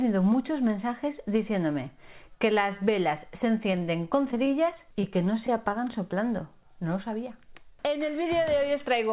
tenido muchos mensajes diciéndome que las velas se encienden con cerillas y que no se apagan soplando. No lo sabía. En el vídeo de hoy os traigo